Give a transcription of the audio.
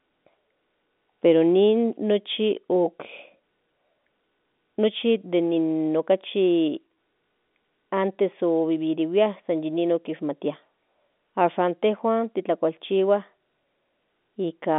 pero nin nochi okachi den antes ovivirua san yinon okishmatia ashan intejuan titlakualchihua nikan